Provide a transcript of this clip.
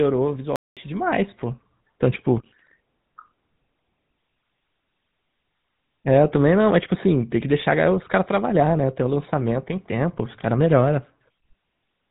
melhorou visualmente demais, pô. Então, tipo, é, eu também não. Mas, tipo assim, tem que deixar os caras trabalhar, né? Até o lançamento tem tempo, os caras melhoram.